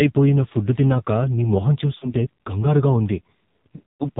పోయిన ఫుడ్ తిన్నాక నీ మొహం చూస్తుంటే కంగారుగా ఉంది.